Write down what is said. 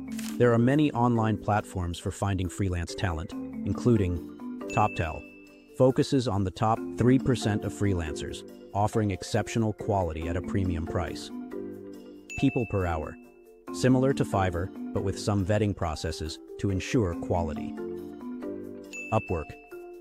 There are many online platforms for finding freelance talent, including Toptal, focuses on the top 3% of freelancers, offering exceptional quality at a premium price. People per hour, similar to Fiverr, but with some vetting processes to ensure quality. Upwork,